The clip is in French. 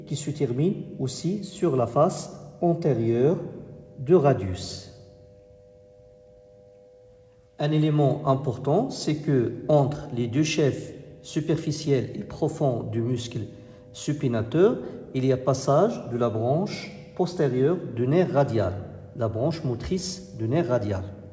qui se termine aussi sur la face antérieure de radius. Un élément important, c'est que entre les deux chefs superficiels et profonds du muscle supinateur, il y a passage de la branche postérieure du nerf radial, la branche motrice du nerf radial.